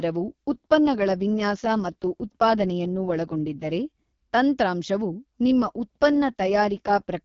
ಉತ್ಪನ್ನಗಳ ವಿನ್ಯಾಸ ಮತ್ತು ಉತ್ಪಾದನೆಯನ್ನು ಒಳಗೊಂಡಿದ್ದರೆ, ತಂತ್ರಾಂಶವು ನಿಮ್ಮ ಉತ್ಪನ್ನ ತಯಾರಿಕಾ